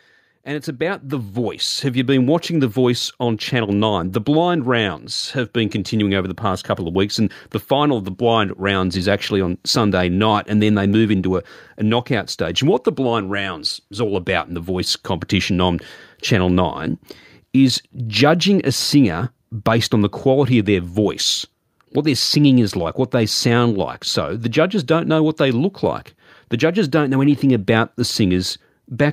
And it's about The Voice. Have you been watching The Voice on Channel 9? The blind rounds have been continuing over the past couple of weeks, and the final of the blind rounds is actually on Sunday night, and then they move into a, a knockout stage. And what the blind rounds is all about in The Voice competition on Channel 9 is judging a singer based on the quality of their voice what their singing is like, what they sound like. So the judges don't know what they look like. The judges don't know anything about the singer's